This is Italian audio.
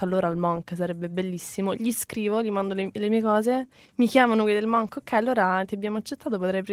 allora al Monk, sarebbe bellissimo. Gli scrivo, gli mando le, le mie cose, mi chiamano quelli del Monk, ok, allora ti abbiamo accettato, potrei aprire